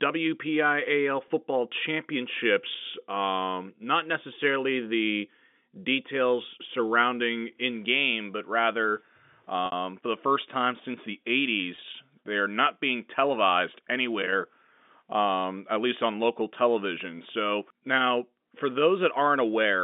WPIAL football championships, um, not necessarily the details surrounding in game, but rather um, for the first time since the 80s, they're not being televised anywhere, um, at least on local television. So now, for those that aren't aware,